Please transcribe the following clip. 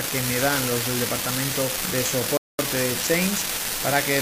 que me dan los del departamento de soporte de Change para que